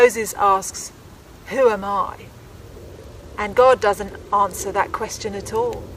Moses asks, Who am I? And God doesn't answer that question at all.